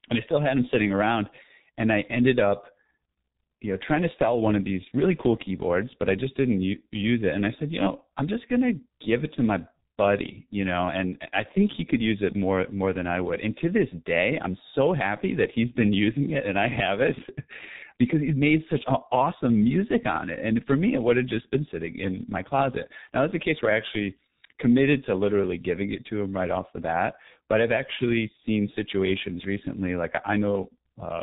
And I still had them sitting around. And I ended up, you know, trying to sell one of these really cool keyboards, but I just didn't u- use it. And I said, you know, I'm just going to give it to my buddy you know and i think he could use it more more than i would and to this day i'm so happy that he's been using it and i haven't because he's made such awesome music on it and for me it would have just been sitting in my closet now that's a case where i actually committed to literally giving it to him right off the bat but i've actually seen situations recently like i know uh,